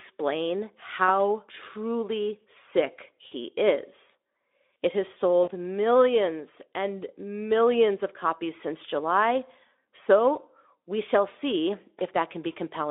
explain how truly sick he is. It has sold millions and millions of copies since July, so we shall see if that can be compelling